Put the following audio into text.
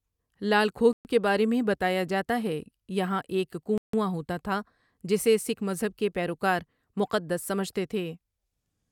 لال کھو کے بارے میں بتایا جاتا ہے یہاں ایک کنواں ہوتا تھا جسے سکھ مذہب کے پیروکار مقدس سمجھتے تھے ۔